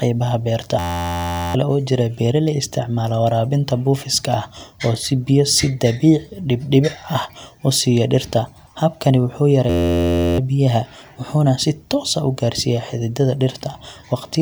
qaybaha beerta. kale oo jira beeraley isticmaala waraabinta buufiska ah, oo biyo si dabiici dhibic-dhibic ah u siiya dhirta. Habkani wuxuu yareeyaa biyaha wuxuuna si toos ah u gaarsiiyaa xididdada dhirta. Waqtiyada